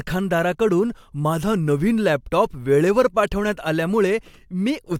कारखानदाराकडून माझा नवीन लॅपटॉप वेळेवर पाठवण्यात आल्यामुळे मी